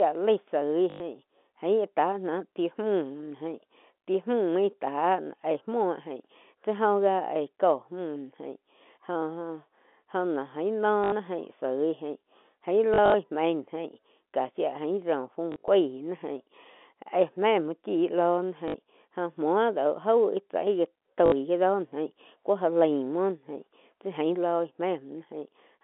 shía laig soi aín áh tá náh ti múh jaín ti múh tá éh muo tsi óh gía eih có múh jaín óh-óh ná jaín noh ná jáin sói ján jái lóh ná méin náh jain ká sía jain ró fú kuaig náh jaín éh me muo chí lóh ná jain jóh muo dáu jau íh tsá já toi ji aín kú já lain muo na jáin lóh mé muo ná jaín